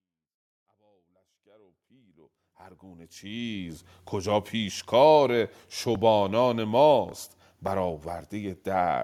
نیز ابا لشکر و پیل و هر گونه چیز کجا پیشکار شبانان ماست برآورده دشت